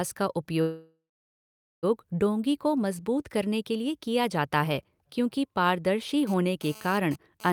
का उपयोग डोंगी को मजबूत करने के लिए किया जाता है क्योंकि पारदर्शी होने के कारण